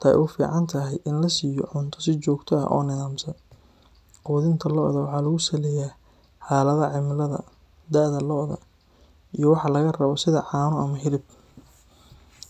ay ugu fiican tahay in la siiyo cunto si joogto ah oo nidaamsan. Qudinta lo’da waxaa lagu saleeyaa xaaladda cimilada, da’da lo’da, iyo waxa laga rabo sida caano ama hilib.